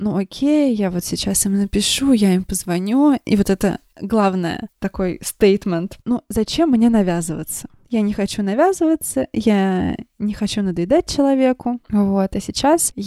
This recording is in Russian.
ну окей, я вот сейчас им напишу, я им позвоню, и вот это главное такой стейтмент. Ну зачем мне навязываться? я не хочу навязываться, я не хочу надоедать человеку. Вот, а сейчас